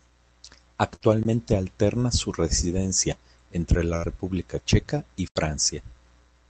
Actualmente alterna su residencia entre la República Checa y Francia.